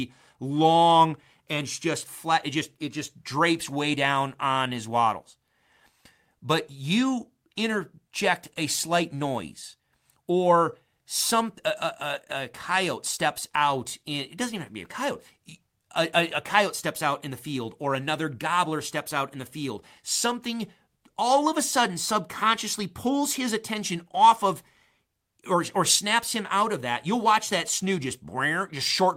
long and just flat. It just it just drapes way down on his wattles. But you interject a slight noise, or some a, a, a coyote steps out. In, it doesn't even have to be a coyote. A, a, a coyote steps out in the field, or another gobbler steps out in the field. Something all of a sudden subconsciously pulls his attention off of or, or snaps him out of that, you'll watch that snoo just, just shorten